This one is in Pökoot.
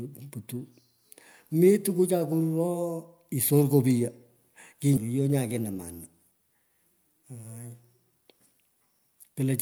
putuu. Mi tukuchai kuroo isor kupiyo, kinyoru yonyan kinamani. Aaai, kulo